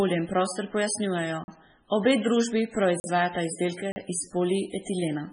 in prostor pojasnjujejo: "Obe družbi proizvajata izdelke iz polietilena.